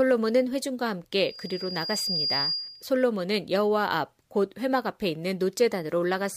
솔로몬은 회중과 함께 그리로 나갔습니다. 솔로몬은 여호와 앞 곧 회막 앞에 있는 노재단으로